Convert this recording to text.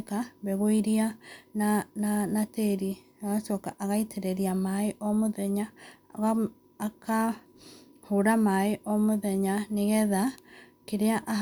mbegũ iria na tĩri, agacoka agitĩrĩria maĩ o mũthenya, akahũra maĩ o mũthenya, nĩgetha kĩrĩa